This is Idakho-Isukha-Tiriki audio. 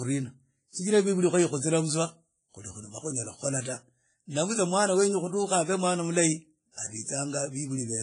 khu lina tsijira biburi khwayikhutsira butswa khuli sa khunyala khu khola ta na butsa mwana khudukha abe mwana mulahi aritsanga abebuli bebe